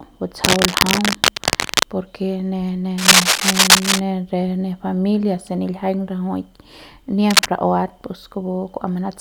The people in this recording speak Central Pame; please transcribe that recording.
batsjau ljau por ke ne ne ne ne re familia se niljiaiñ rajuik niat ra'uat pus kupu kua manatsjau